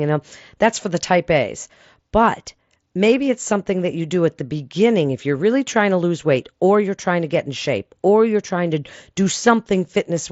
and know, that's for the type A's. But maybe it's something that you do at the beginning if you're really trying to lose weight or you're trying to get in shape or you're trying to do something fitness